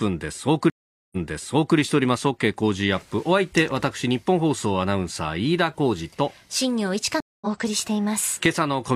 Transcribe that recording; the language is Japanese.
分です。お送りしております。OK 工事アップ。お相手、私、日本放送アナウンサー、飯田工事と、新庄一華お送りしています。今朝のコ